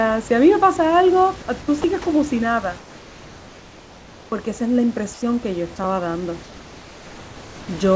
si a mí me pasa algo, ah, tú sigues como si nada. Porque esa es la impresión que yo estaba dando. Yo